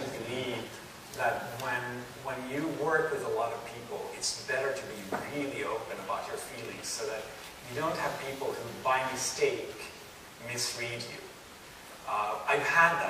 believe that when, when you work with a lot of people, it's better to be really open about your feelings so that you don't have people who, by mistake, misread you. Uh, I've had that